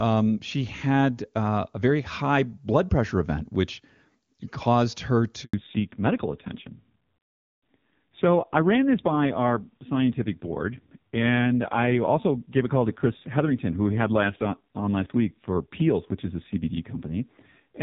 um, she had uh, a very high blood pressure event, which caused her to seek medical attention. So I ran this by our scientific board, and I also gave a call to Chris Hetherington, who we had last on, on last week for Peels, which is a CBD company,